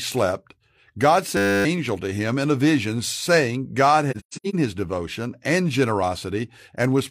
slept, God sent angel to him in a vision saying God had seen his devotion and generosity and was